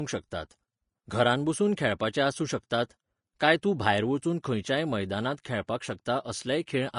शकतात. घरांत बसून खेळपाचे खेळ आसूं शकतात. कांय तूं भायर वचून खंयच्याय मैदानांत खेळपाक शकता असलेय खेळआसूं